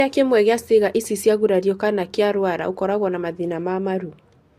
kĩmwe gĩa ciega ici ciagurario kana kĩaruara ũkoragwo na mathĩna ma maru.